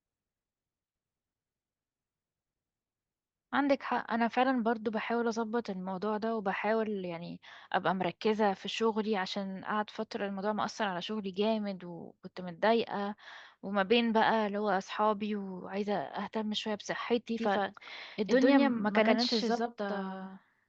عندك حق انا فعلا برضو بحاول اظبط الموضوع ده وبحاول يعني ابقى مركزة في شغلي عشان قعد فترة الموضوع مأثر على شغلي جامد وكنت متضايقة وما بين بقى اللي هو اصحابي وعايزة اهتم شوية بصحتي فالدنيا ما كانتش ظابطة